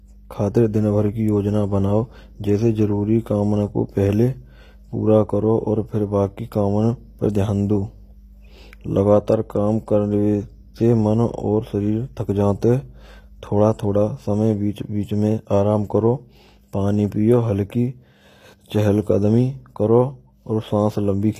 khatir din bhar ki yogna bnao. Jaise jarooree kaman ko pahale poora karo. Aur phir baakee kaman par dhyaan do. Lagataar kaam karane se man aur shareer thak jaate. Thoda-thoda samay beech-beech mein aaraam karo paanee piyo halkee chahal kadamee karo. Aur saans lambee